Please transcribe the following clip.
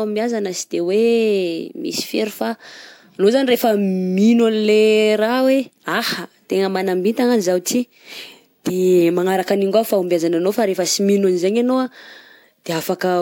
fahombiazana sy de hoe misy firy fa anao zany refa mino anle raha oe ahà tegna manam-bintana zaho ty, de magnaraka agniny koa fahombiazananao fa refa sy mino agnzegny anao de afaka